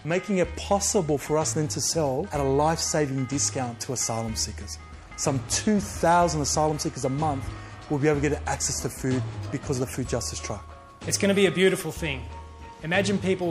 making it possible for us then to sell at a life saving discount to asylum seekers. Some 2,000 asylum seekers a month will be able to get access to food because of the Food Justice Truck. It's going to be a beautiful thing. Imagine people